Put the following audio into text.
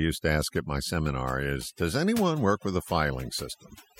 used to ask at my seminar is Does anyone work with a filing system?